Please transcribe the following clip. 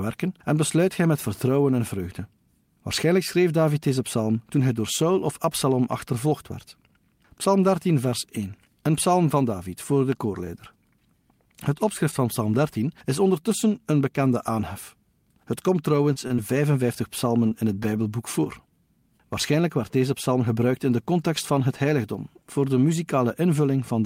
bewerken en besluit Gij met vertrouwen en vreugde. Waarschijnlijk schreef David deze psalm toen hij door Saul of Absalom achtervolgd werd. Psalm 13, vers 1. Een psalm van David voor de koorleider. Het opschrift van Psalm 13 is ondertussen een bekende aanhef. Het komt trouwens in 55 psalmen in het Bijbelboek voor. Waarschijnlijk werd deze psalm gebruikt in de context van het heiligdom, voor de muzikale invulling van